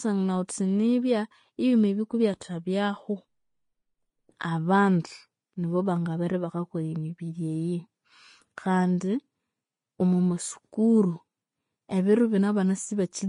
ighukasangana ghuthi nibya ebyuma ebi kubyathabyahu, abandu nibo bangabere ibakakolha emibiri eyi. Kandi omwamasukuru, ebiro binu abana